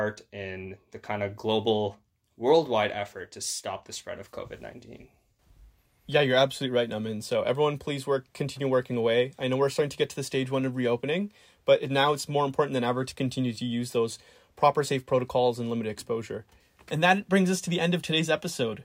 part in the kind of global worldwide effort to stop the spread of COVID 19. Yeah, you're absolutely right, Naman. So everyone, please work, continue working away. I know we're starting to get to the stage one of reopening, but now it's more important than ever to continue to use those proper safe protocols and limited exposure. And that brings us to the end of today's episode.